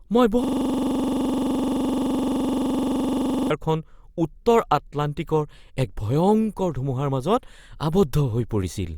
মই বৰ টেংকাৰখন উত্তৰ আটলাণ্টিকৰ এক ভয়ংকৰ ধুমুহাৰ মাজত আবদ্ধ হৈ পৰিছিল।